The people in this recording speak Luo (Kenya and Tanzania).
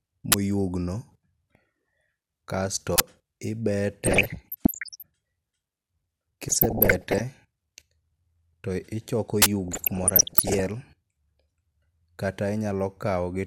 moyugno kasto ibete. Kisebete to ichoko yugi kumoro achiel, kata i nyalo kawogi